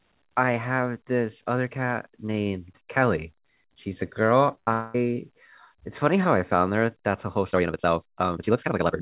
I have this other cat named Kelly. She's a girl. I it's funny how I found her. That's a whole story in of itself. Um, but she looks kind of like a leopard.